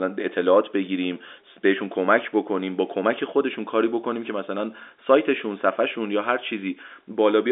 اطلاعات بگیریم بهشون کمک بکنیم با کمک خودشون کاری بکنیم که مثلا سایتشون صفحشون یا هر چیزی بالا بیاد